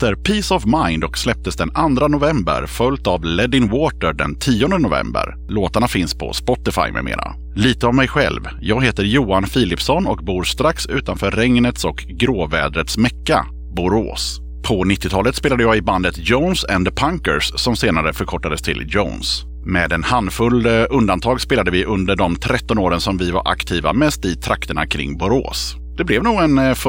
Peace of Mind och släpptes den 2 november, följt av Led in Water den 10 november. Låtarna finns på Spotify med mera. Lite om mig själv. Jag heter Johan Philipsson och bor strax utanför regnets och gråvädrets mecka, Borås. På 90-talet spelade jag i bandet Jones and the Punkers som senare förkortades till Jones. Med en handfull eh, undantag spelade vi under de 13 åren som vi var aktiva mest i trakterna kring Borås. Det blev nog en 40-50